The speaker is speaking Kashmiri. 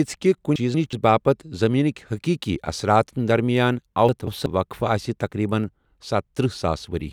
میٖژ کہِ کُنہِ چیٖزٕ باپت زٔمیٖنٕکۍ حٔقیٖقی اثراتن درمِیان اوسط وقفہٕ آسہِ تقریٖباً ستتٔرہ ساس ؤری۔